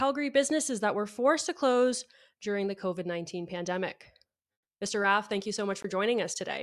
Calgary businesses that were forced to close during the COVID 19 pandemic. Mr. Rath, thank you so much for joining us today.